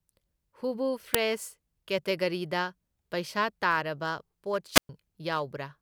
ꯍꯨꯕꯨ fresh ꯀꯦꯇꯒꯔꯤꯗ ꯄꯩꯁꯥ ꯇꯥꯔꯕ ꯄꯣꯠꯁꯤꯡ ꯌꯥꯎꯕ꯭ꯔꯥ?